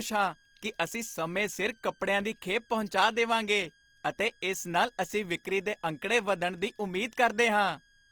ਖੁਸ਼ ਹਾਂ ਕਿ ਅਸੀਂ ਸਮੇਂ ਸਿਰ ਕੱਪੜਿਆਂ ਦੀ ਖੇਪ ਪਹੁੰਚਾ ਦੇਵਾਂਗੇ ਅਤੇ ਇਸ ਨਾਲ ਅਸੀਂ ਵਿਕਰੀ ਦੇ ਅੰਕੜੇ ਵੱਧਣ ਦੀ ਉਮੀਦ ਕਰਦੇ ਹਾਂ।